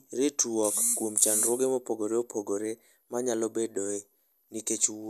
ritruok kuom chandruoge mopogore opogore manyalo bedoe nikech